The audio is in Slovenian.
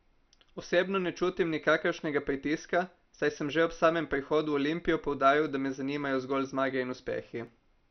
Osebno ne čutim nikakršnega pritiska, saj sem že ob samem prihodu v Olimpijo poudaril, da me zanimajo zgolj zmage in uspehi.